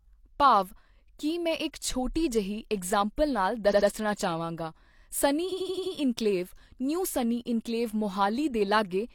ਭਾਵ ਕਿ ਮੈਂ ਇੱਕ ਛੋਟੀ ਜਿਹੀ ਇੰਗਜ਼ਾਪਲ ਨਾਲ ਦੱਸਣਾ ਚਾਹਵਾਂਗਾ Sunny Enclave New Sunny Enclave Mohali ਦੇ ਲਾਗੇ